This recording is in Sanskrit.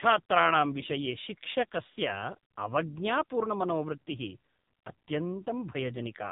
छात्राणां विषये शिक्षकस्य अवज्ञापूर्णमनोवृत्तिः अत्यन्तं भयजनिका